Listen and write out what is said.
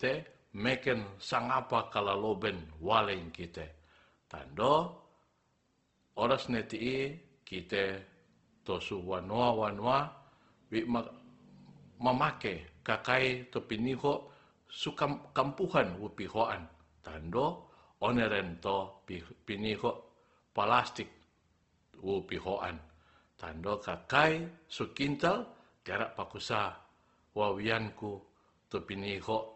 meken sangapa kalaloben walei kite tando ores ni ti'i kite to suwanoa wanoa wi mamake kakae tu piniho sukam kampuhan wupihoan tando oneren to piniho palastik wu pi hoan tando kakai sukintal tera pakusa wawianku tu piniho